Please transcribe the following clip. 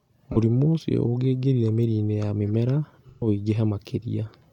Mũrimũ ũcio ũngĩaingĩrire mĩri-inĩ ya mĩmera, no ũingĩhe makĩria.